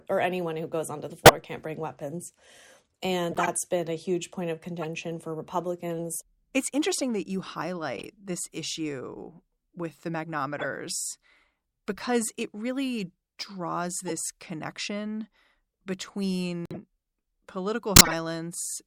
or anyone who goes onto the floor can't bring weapons. And that's been a huge point of contention for Republicans. It's interesting that you highlight this issue with the magnometers because it really draws this connection between political violence